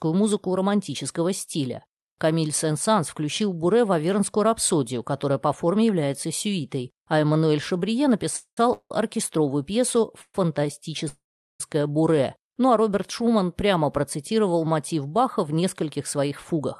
музыку романтического стиля. Камиль Сен-Санс включил буре в авернскую рапсодию, которая по форме является сюитой, а Эммануэль Шабрие написал оркестровую пьесу «Фантастическое буре». Ну а Роберт Шуман прямо процитировал мотив Баха в нескольких своих фугах.